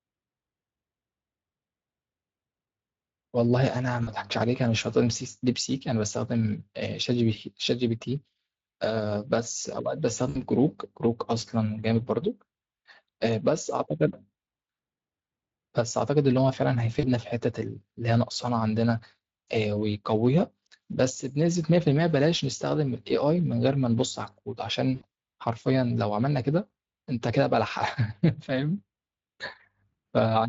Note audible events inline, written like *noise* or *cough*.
والله انا ما اضحكش عليك انا مش بستخدم سي- ديب سيك انا بستخدم آه، شات جي بي تي شات جي بي تي آه بس اوقات بستخدم كروك كروك اصلا جامد برضو آه بس اعتقد بس اعتقد اللي هو فعلا هيفيدنا في حته اللي هي نقصانه عندنا آه، ويقويها بس بنسبة 100% بلاش نستخدم ال AI من غير ما نبص على الكود عشان حرفيا لو عملنا كده انت كده بلح *laughs* فاهم